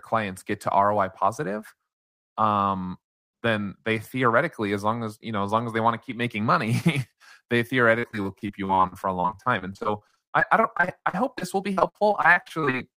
clients get to ROI positive, um, then they theoretically, as long as you know, as long as they want to keep making money, they theoretically will keep you on for a long time. And so I, I don't, I, I hope this will be helpful. I actually,